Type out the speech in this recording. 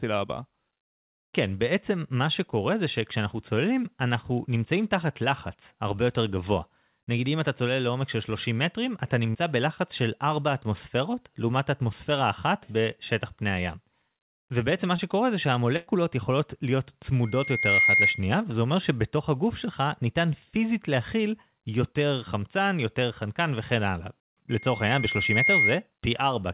הצלילה הבאה. כן, בעצם מה שקורה זה שכשאנחנו צוללים, אנחנו נמצאים תחת לחץ הרבה יותר גבוה. נגיד אם אתה צולל לעומק של 30 מטרים, אתה נמצא בלחץ של 4 אטמוספרות, לעומת אטמוספירה אחת בשטח פני הים. ובעצם מה שקורה זה שהמולקולות יכולות להיות צמודות יותר אחת לשנייה, וזה אומר שבתוך הגוף שלך ניתן פיזית להכיל יותר חמצן, יותר חנקן וכן הלאה. לצורך העניין ב-30 מטר זה פי 4,